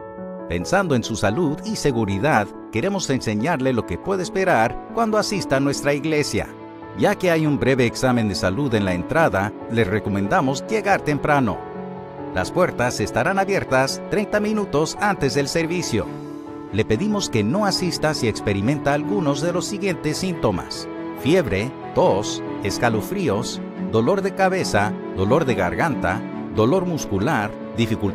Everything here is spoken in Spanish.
Pensando en su salud y seguridad, queremos enseñarle lo que puede esperar cuando asista a nuestra iglesia. Ya que hay un breve examen de salud en la entrada, les recomendamos llegar temprano. Las puertas estarán abiertas 30 minutos antes del servicio le pedimos que no asista si experimenta algunos de los siguientes síntomas. Fiebre, tos, escalofríos, dolor de cabeza, dolor de garganta, dolor muscular, dificultad